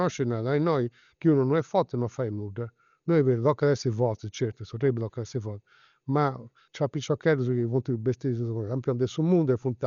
connoscit e narat, innoi chi unu non est forti non fait nudda. Non est berus, tocat a essi fortis, certu in su rugby tocat a essi fortis, ma nci 'olint piciocheddus chi funt bessius campionis de su mundu e funt